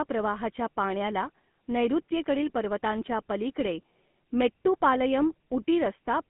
प्रवाहाच्या पाण्याला, नैऋत्येकडील पर्वतांच्या पलीकडे मेट्टुपालयम ऊटी रस्ता